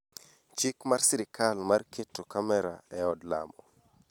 chik mar serikal mar keto kamera e od lamo